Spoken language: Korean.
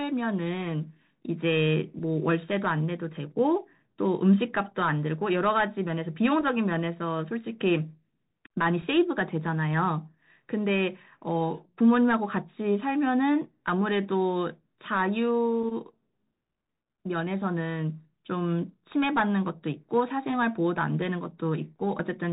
살면은 이제 뭐 월세도 안 내도 되고 또 음식값도 안 들고 여러 가지 면에서 비용적인 면에서 솔직히 많이 세이브가 되잖아요. 근데 어, 부모님하고 같이 살면은 아무래도 자유 면에서는 좀 침해받는 것도 있고 사생활 보호도 안 되는 것도 있고 어쨌든